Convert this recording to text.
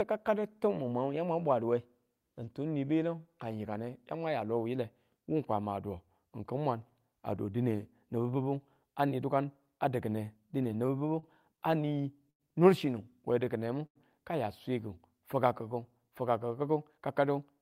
ka kadu tin mun no ya mwang bwaduwe, ntun ni biyilim kan n yikane yamwa ya lo wuyile wu Kwama do n kinmwa, a do dine nibubu a ni dukan a dikinne dine nibubu a ni niir chinu we dikinewu kaya swiki fikakiku, fikakiku ka kadu